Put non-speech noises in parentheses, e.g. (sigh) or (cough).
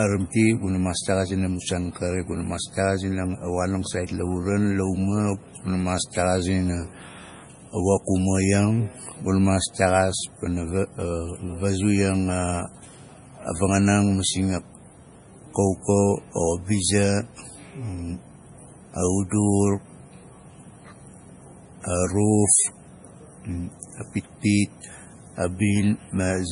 ramti guna maas texaazing a mun saan a kari guna maas texaazing a waanang saait la uran la uma guna maas texaazing a wok umaiyang funa maas lexaas pana (hesitation) varuiyang a vanganang masing a kaukau o biza (hesitation) a udur a ruf (hesitation) a pitpit a bina ma ze